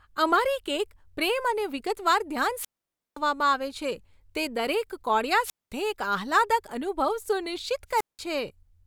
અમારી કેક પ્રેમ અને વિગતવાર ધ્યાન બનાવવામાં આવે છે, જે દરેક કોળિયા એક આહલાદક અનુભવ સુનિશ્ચિત છે.